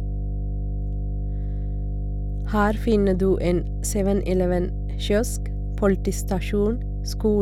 Her finner du en 7-eleven kiosk, politistasjon, skole